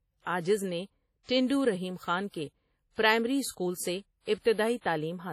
عاجز نے ٹنڈو رحیم خان کے پرائمری اسکول سے ابتدائی تعلیم